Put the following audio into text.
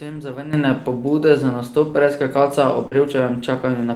zavrnjene pobude za nastop predskakalca ob Prevčevem čakanju na prvi